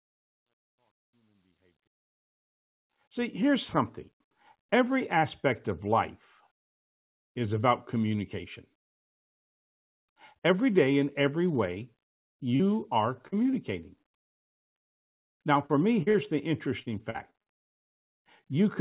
to Let's Talk Human Behavior. See, here's something every aspect of life is about communication. Every day, in every way, you are communicating. Now, for me, here's the interesting fact you